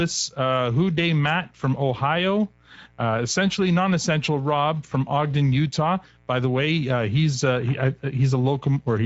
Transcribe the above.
Louis. Uh, day Matt from Ohio. Uh, essentially non-essential Rob from Ogden, Utah. By the way, uh, he's uh, he, he's a locom or he